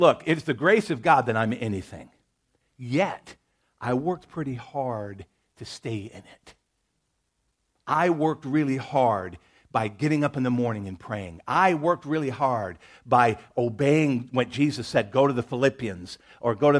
look, it's the grace of God that I'm anything. Yet, I worked pretty hard to stay in it. I worked really hard by getting up in the morning and praying. I worked really hard by obeying what Jesus said go to the Philippians or go to